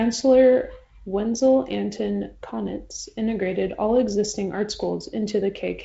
Chancellor Wenzel Anton Kaunitz integrated all existing art schools into the k.k.